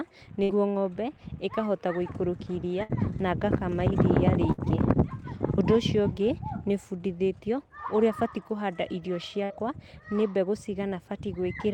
nĩguo ng'ombe ĩkahota gũikũrũkia iria na ngakama iria rĩingĩ. Ũndũ ũcio ũngĩ nĩbundithĩtio ũrĩa batiĩ kũhanda irio ciakwa, nĩ mbegũ cigana batiĩ gwĩkĩra